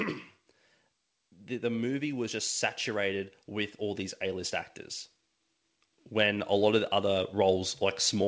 the, the movie was just saturated with all these A-list actors when a lot of the other roles, like smaller